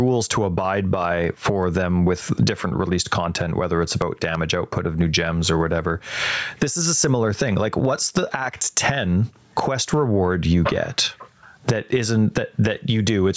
rules to abide by for them with different released content whether it's about damage output of new gems or whatever this is a similar thing like what's the act 10 quest reward you get that isn't that that you do it's